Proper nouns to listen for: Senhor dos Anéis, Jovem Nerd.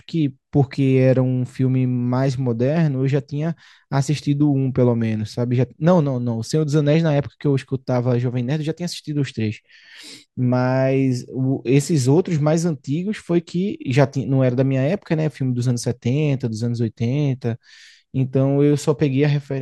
que, porque era um filme mais moderno, eu já tinha assistido um, pelo menos, sabe? Já... Não, não, não. O Senhor dos Anéis, na época que eu escutava Jovem Nerd, eu já tinha assistido os três. Mas o- esses outros mais antigos foi que já tinha, não era da minha época, né? Filme dos anos 70 dos anos oitenta Então eu só peguei a referência